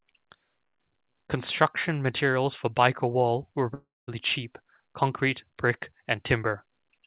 Construction materials for Byker Wall were relatively cheap, concrete, brick and timber.